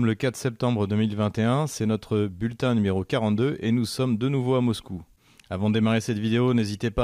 le 4 septembre 2021, c'est notre bulletin numéro 42 et nous sommes de nouveau à Moscou. Avant de démarrer cette vidéo, n'hésitez pas